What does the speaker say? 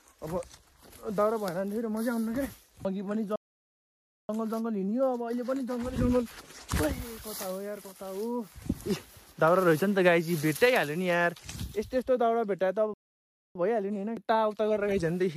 अब दाउरा भएन नि फेरि मजा आउनु क्या अघि पनि जङ्गल जङ्गल हिँड्यो अब अहिले पनि जङ्गल जङ्गल कता हो यार कता हो दाउरा रहेछ नि त गाईजी भेटाइहाल्यो नि यार यस्तो यस्तो दाउरा भेट्टायो त अब भइहाल्यो नि होइन यता उता गरेर गाई छ त